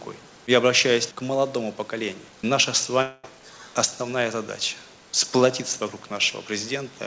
Я обращаюсь к молодому поколению. Наша с вами основная задача – сплотиться вокруг нашего президента